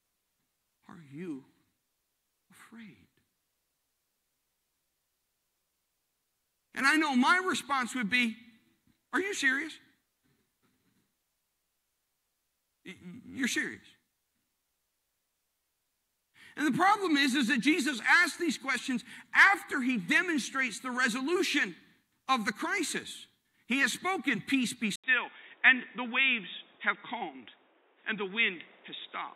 are you afraid? And I know my response would be, Are you serious? You're serious. And the problem is, is that Jesus asks these questions after he demonstrates the resolution of the crisis. He has spoken, peace be still, and the waves have calmed, and the wind has stopped.